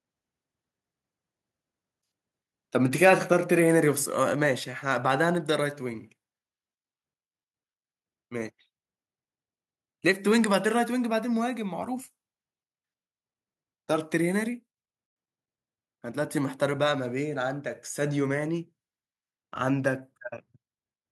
طب ما انت كده هتختار تيري هنري وص... آه ماشي احنا بعدها هنبدا رايت وينج ماشي ليفت وينج بعدين رايت وينج بعدين مهاجم معروف اختار تيري هنري انا دلوقتي محتار بقى ما بين عندك ساديو ماني عندك